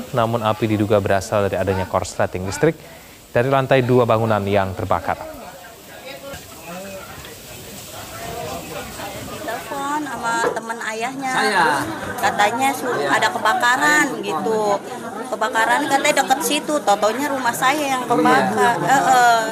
namun api diduga berasal dari adanya korsleting listrik dari lantai dua bangunan yang terbakar. teman ayahnya Saya. katanya iya. ada kebakaran Ayah. gitu kebakaran katanya deket situ totonya rumah saya yang iya. kebakar iya, eh, eh.